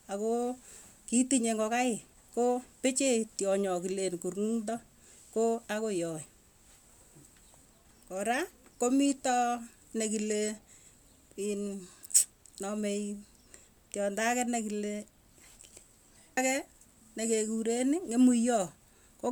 akoo kitinye ingokaik, koo pichiiy tionyoo kilen kurungto koo akoi yoe kora komito nekile inn nekile naame iin tiondo agee nekilee nekikuree ng'emuyoo koo